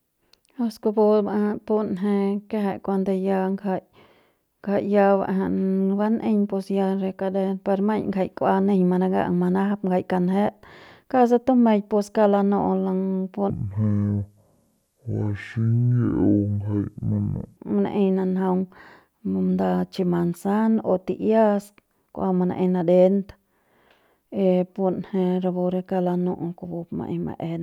Pus kupu ba'eje punje kiajai cuando ya ngja ngja ya ba'eje ban'eiñ pus ya re kadet per maiñ ngjai kua nejeiñ manaka'ang manajap ngjai kanje kauk se tumeik pus kauk lanu'u punje ba xiñi'u ngjai manaei nanjaung nda chi manzana o ti'ias kua manaei naden y punje rapu re kauk lanu'u kupu pu maei maen